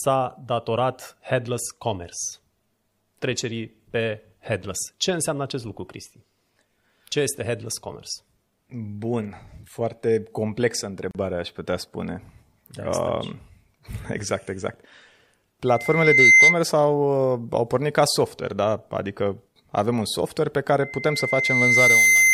s-a datorat headless commerce, trecerii pe headless. Ce înseamnă acest lucru, Cristi? Ce este headless commerce? Bun, foarte complexă întrebare, aș putea spune. Da, uh, exact, exact. Platformele de e-commerce au, uh, au pornit ca software, da? adică avem un software pe care putem să facem vânzare online.